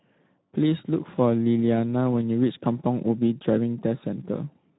please look for Liliana when you reach Kampong Ubi Driving Test Centre